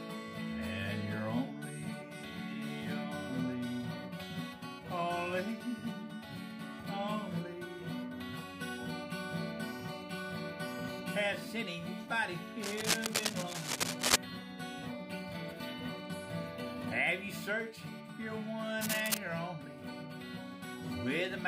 And your only, only, only, Has anybody here been lonely? Have you searched for your one and your only? With the